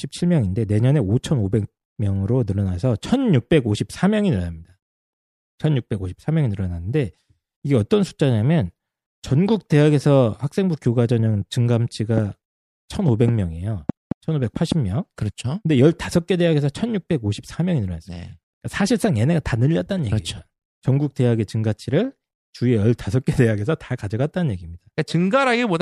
내년에 5,500명으로 늘어나서 1,654명이 늘어납니다. 1,654명이 늘어났는데 이게 어떤 숫자냐면 전국 대학에서 학생부 교과 전형 증감치가 1,500명이에요. 1,580명. 그렇죠. 근데 15개 대학에서 1,654명이 늘어났어요. 네. 그러니까 사실상 얘네가 다 늘렸다는 얘기죠. 그렇죠. 전국 대학의 증가치를 주의 15개 대학에서 다 가져갔다는 얘기입니다. 그러니까 증가라기보다는